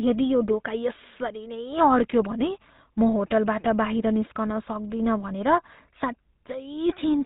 यदि यो ढोका यसरी नै अड्कियो भने म होटलबाट बाहिर निस्कन सक्दिनँ भनेर साँच्चै